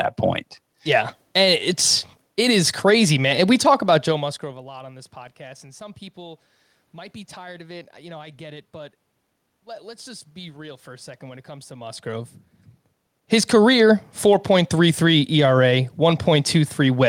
that point. Yeah. And it's it is crazy, man. And we talk about Joe Musgrove a lot on this podcast, and some people might be tired of it. You know, I get it, but let, let's just be real for a second when it comes to Musgrove. His career 4.33 ERA, 1.23 whip